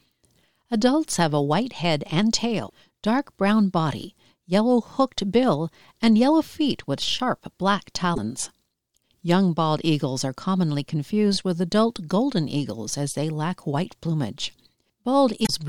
Adults have a white head and tail, dark brown body, yellow hooked bill, and yellow feet with sharp black talons. Young bald eagles are commonly confused with adult golden eagles as they lack white plumage. Bald eagles'